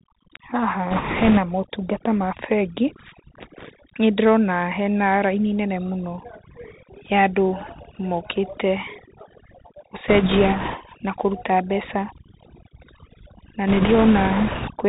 Haha hena motungata ma bengi. Nĩndĩrona hena raini nene mũno ya andũ mokĩte gũcenjia na kũruta mbeca. Na nĩndĩrona